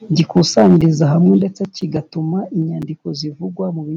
gikusanyiriza hamwe ndetse kigatuma inyandiko zivugwa mu